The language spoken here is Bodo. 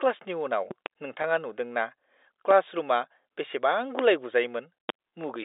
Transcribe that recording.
क्लासनि उनाव नोंथाङा नुदों ना क्लास रुमआ बेसेबां गुलाय-गुजायमोन?